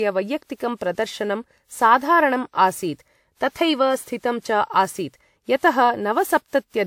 वैयक्तिकं प्रदर्शनं साधारणम् आसीत्, तथैव स्थितम् च आसीत् यतः नवसप्तत्यधिक